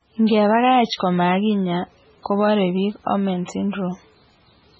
Ingepakach koma kinya kopore pik Omenn syndrome?